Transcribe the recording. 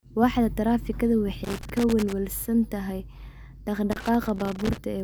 Waaxda taraafikada waxay ka welwelsan tahay dhaqdhaqaaqa baabuurta ee